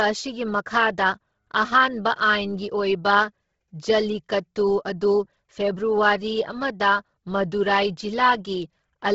ꯑꯁꯤꯒꯤ ꯃꯈꯥꯗ ꯑꯍꯥꯟꯕ ꯑꯥꯏꯟꯒꯤ ꯑꯣꯏꯕ ꯖꯜꯂꯤꯀꯠꯇꯨ ꯑꯗꯨ ꯐꯦꯕ꯭ꯔꯨꯋꯥꯔꯤ ꯑꯃꯗ ꯃꯗꯨꯔꯥꯏ ꯖꯤꯂꯥꯒꯤ